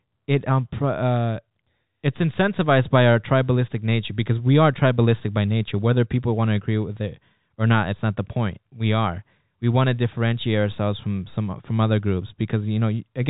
it um uh, it's incentivized by our tribalistic nature because we are tribalistic by nature whether people want to agree with it or not it's not the point we are we want to differentiate ourselves from some from other groups because you know